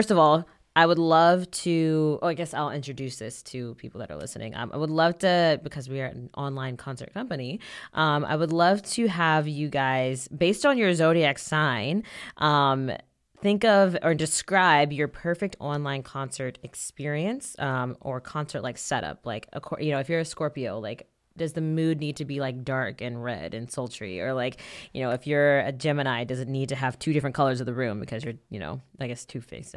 of all, I would love to. Oh, I guess I'll introduce this to people that are listening. Um, I would love to because we are an online concert company. Um, I would love to have you guys based on your zodiac sign. Um, think of or describe your perfect online concert experience um, or concert like setup. Like, a, you know, if you're a Scorpio, like, does the mood need to be like dark and red and sultry? Or like, you know, if you're a Gemini, does it need to have two different colors of the room because you're, you know, I guess two faced?